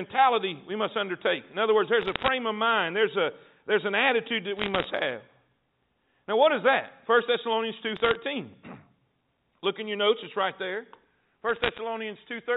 mentality we must undertake. In other words, there's a frame of mind, there's, a, there's an attitude that we must have. Now, what is that? 1 Thessalonians 2.13. Look in your notes, it's right there. 1 Thessalonians